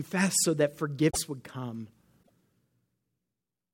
confessed so that forgiveness would come.